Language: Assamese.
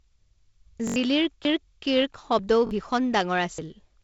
জিলীৰ কিৰ্ক কিৰ্ক শব্দও ভীষণ ডাঙৰ আছিল।